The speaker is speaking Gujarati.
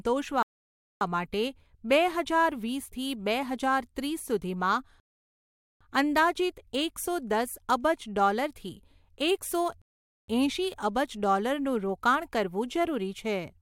સંતોષવા માટે બે હજાર વીસથી બે હજાર ત્રીસ સુધીમાં અંદાજિત એકસો દસ અબજ ડૉલરથી એકસો એંશી અબજ ડૉલરનું રોકાણ કરવું જરૂરી છે.